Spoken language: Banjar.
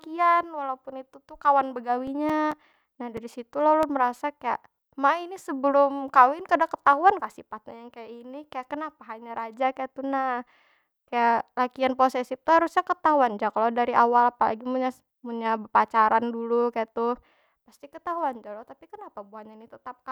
lakian. Walaupun itu tu kawan begawinya. Nah dari situ lo ulun merasa kaya, ma ai ini sebelum kawin kada ketahuan kah sifatnya yang kaya ini? Kaya, kenapa hanyar aja kaytu nah. Kaya, lakian posesif tu harusnya ketahuan ja kalo dari awal, apalagi munnya, munnya bepacaran dulu kaytu. Pasti ketahuan ja lo, tapi kenapa buhannya ni tetap